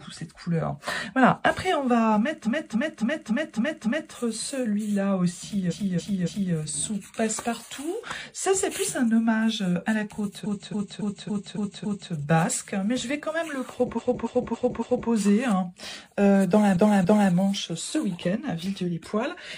cette couleur. Voilà, après on va mettre celui-là aussi euh, sous passe-partout. Ça c'est plus un hommage à la côte basque, hein, mais je vais quand même le proposer hein, dans la Manche ce week-end à Ville de l'Époile.